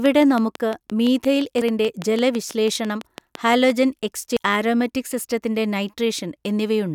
ഇവിടെ നമുക്ക് മീഥൈൽ എസ്റ്ററിന്റെ ജലവിശ്ലേഷണം ഹാലൊജൻ എക്സ്ചേഞ്ച് ആരോമാറ്റിക് സിസ്റ്റത്തിന്റെ നൈട്രേഷൻ എന്നിവയുണ്ട്.